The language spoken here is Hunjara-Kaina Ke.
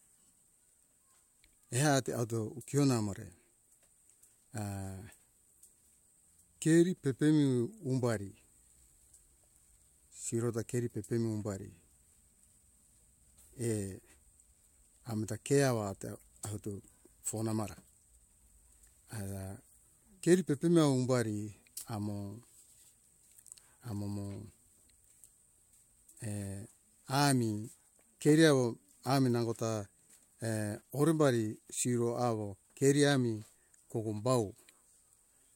heate ato kio namore keri pepemiu umbari siro ta keri pepemu umbari amta ke awa auto bona mara ara keri pepemu umbari amo amomo ami keri awo ami nangota orombari siro awo keriami kogombao